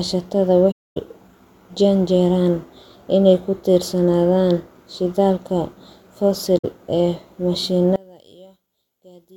iskaashatada u janjeeraan inay ku tiirsanaadaan shidaalka fosil ee mashiinada iyo gaadiidka.